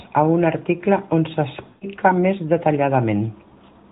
a un article on s'explica més detalladament.